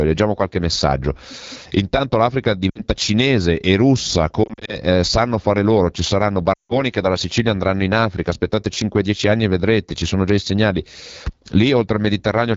leggiamo qualche messaggio. Intanto l'Africa diventa cinese e russa, come eh, sanno fare loro. Ci saranno barconi che dalla Sicilia andranno in Africa. Aspettate 5-10 anni e vedrete, ci sono già i segnali. Lì oltre al Mediterraneo